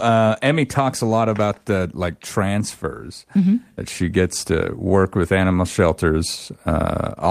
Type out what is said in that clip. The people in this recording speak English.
uh, Emmy talks a lot about the like transfers mm-hmm. that she gets to work with animal shelters uh,